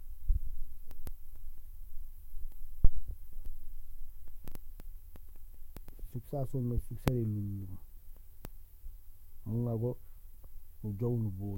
sisuk sasu soomé sisuk sara élunlum; nuŋa go nujoow nuboñul